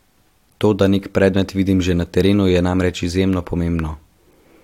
To, da nek predmet vidim že na terenu, je namreč izjemno pomembno.